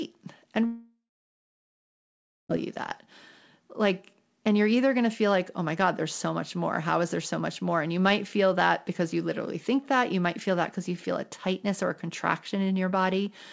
and you that. Like, and you're either going to feel like, oh my God, there's so much more. How is there so much more? And you might feel that because you literally think that. You might feel that because you feel a tightness or a contraction in your body.